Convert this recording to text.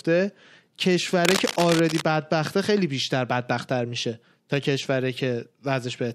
بیفته کشوره که آلردی بدبخته خیلی بیشتر بدبختتر میشه تا کشوره که وضعش